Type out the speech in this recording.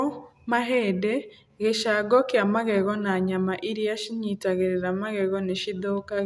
mahĩndĩ, gĩcango kĩa magego na nyama iria cinyitagĩrĩra magego nĩ cithũkagio.